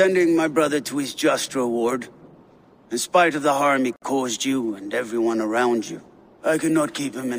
sending my brother to his just reward. In spite of the harm he caused you and everyone around you, I could not keep him in